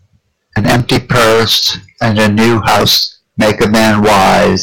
An empty purse, and a new house, make a man wise,